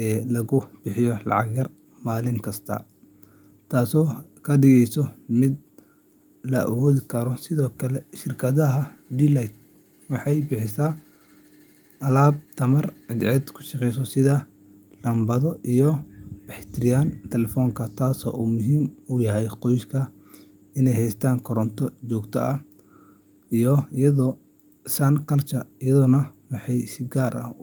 lugu bixiyo lacag yar malinkas taaso kadhigeyso mid la aaboodi karo sidokale shirkadaha D-light waxay bixisaa alab tamar cadceeda kushaqeeyso sida dambado iyo beteri yal talefoonka taaso muhiim uyahay qoyska inay haystan koronta jogta ah iyo ayado sun culture maxay si gaar ah